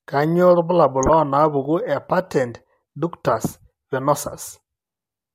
Kainyio irbulabul onaapuku ePatent ductus venosus?